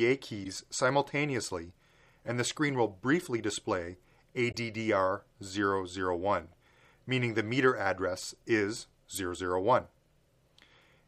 keys simultaneously and the screen will briefly display ADDR001, meaning the meter address is 001.